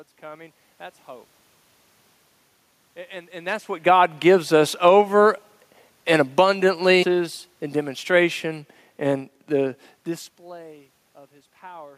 what's coming, that's hope. And, and that's what God gives us over and abundantly in demonstration and the display of his power.